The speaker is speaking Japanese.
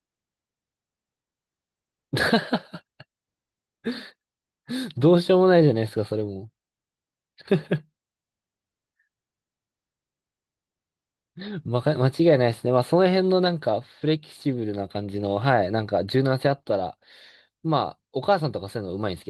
どうしようもないじゃないですか、それも。まか、間違いないですね。まあ、その辺のなんか、フレキシブルな感じの、はい、なんか、柔軟性あったら、まあ、お母さんとかそういうのうまいんですけ